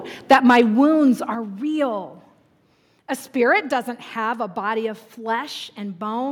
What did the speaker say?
that my wounds are real. A spirit doesn't have a body of flesh and bone